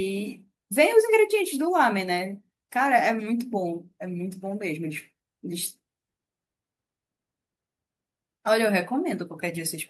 vem os ingredientes do lamen, né? Cara, é muito bom, é muito bom mesmo. Eles, eles- Olha, eu recomendo qualquer dia você